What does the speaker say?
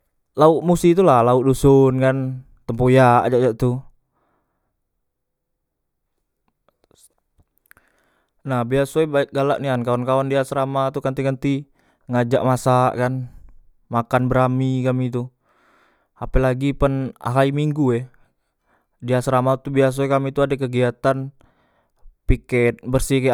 laok musi tula laok doson kan tempoyak cak cak tu nah biasoe galak nian kawan kawan diasrama tu kanti kanti ngajak masak kan makan berami kami tu apelagi pen ahay minggue diasrama tu biasoe kami tu ade kegiatan piket bersihke